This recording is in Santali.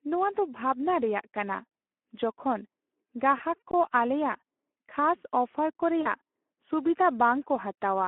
ᱱᱚᱶᱟ ᱫᱚ ᱵᱷᱟᱵᱽᱱᱟ ᱨᱮᱭᱟᱜ ᱠᱟᱱᱟ ᱡᱚᱠᱷᱚᱱ ᱜᱟᱦᱟᱠ ᱠᱚ ᱟᱞᱮᱭᱟᱜ ᱠᱷᱟᱥ ᱚᱯᱷᱟᱨᱠᱚ ᱨᱮᱭᱟᱜ ᱥᱩᱵᱤᱫᱷᱟ ᱵᱟᱝᱠᱚ ᱦᱟᱛᱟᱣᱟ